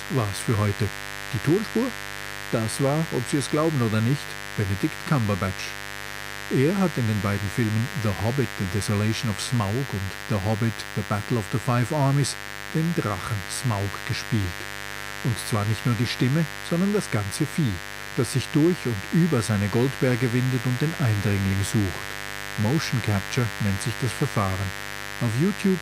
war's für heute. Die Tonspur? Das war, ob Sie es glauben oder nicht, Benedict Cumberbatch. Er hat in den beiden Filmen The Hobbit, The Desolation of Smaug und The Hobbit, The Battle of the Five Armies den Drachen Smaug gespielt. Und zwar nicht nur die Stimme, sondern das ganze Vieh, das sich durch und über seine Goldberge windet und den Eindringling sucht. Motion Capture nennt sich das Verfahren, auf YouTube